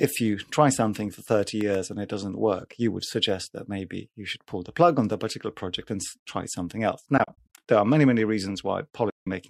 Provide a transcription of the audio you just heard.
if you try something for 30 years and it doesn't work, you would suggest that maybe you should pull the plug on the particular project and try something else. Now, there are many, many reasons why policymaking